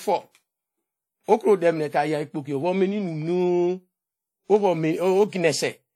inifiewom wena ta gaw ikpoki uvra mene inum nu ugnese